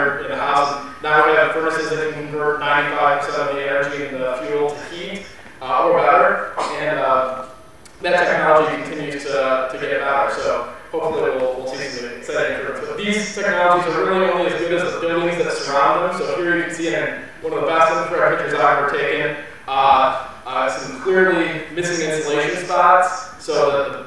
in the house. Now we have furnaces that can convert 95% of the energy in the around them. So here you can see in one of the best infrared pictures I've ever taken, uh, uh, some clearly missing insulation spots. So